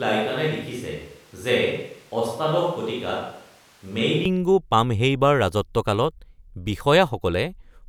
লাইকানে লিখিছে যে অষ্টাদশ শতিকাত মেইডিংগু পামহেইবাৰ ৰাজত্বকালত বিষয়াসকলে